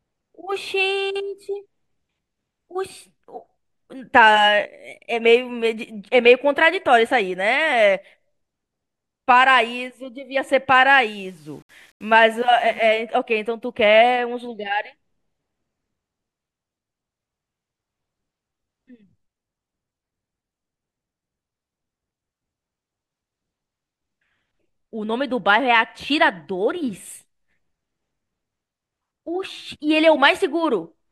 Oxente. Oxi, o- Tá, é meio, medi- é meio contraditório isso aí, né? Paraíso devia ser paraíso. Mas, ó, é, é, ok, então tu quer uns lugares. O nome do bairro é Atiradores? Oxi, e ele é o mais seguro.